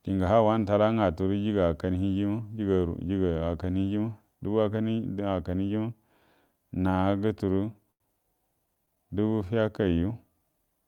dənjə wanə ha talaka ngə atturə joga akan həjiema, dubu akan həjima dubu fəkəya